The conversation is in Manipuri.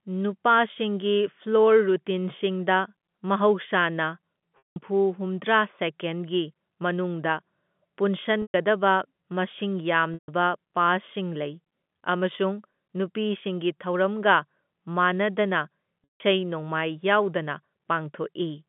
ꯅꯨꯄꯥꯁꯤꯡꯒꯤ ꯐ꯭ꯂꯣꯔ ꯔꯨꯇꯤꯟꯁꯤꯡꯗ ꯃꯍꯧꯁꯥꯅ ꯍꯨꯝꯐꯨ ꯍꯨꯝꯗ꯭ꯔꯥ ꯁꯦꯀꯦꯟꯗꯒꯤ ꯃꯅꯨꯡꯗ ꯄꯨꯟꯁꯟꯒꯗꯕ ꯃꯁꯤꯡ ꯌꯥꯝꯂꯕ ꯄꯥꯁꯁꯤꯡ ꯂꯩ ꯑꯃꯁꯨꯡ ꯅꯨꯄꯤꯁꯤꯡꯒꯤ ꯊꯧꯔꯝꯒ ꯃꯥꯟꯅꯗꯅ ꯏꯁꯩ ꯅꯣꯡꯃꯥꯏ ꯌꯥꯎꯗꯅ ꯄꯥꯡꯊꯣꯛꯏ꯫